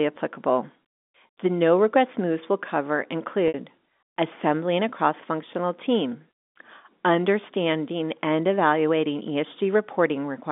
applicable. The no regrets moves we'll cover include assembling a cross functional team, understanding and evaluating ESG reporting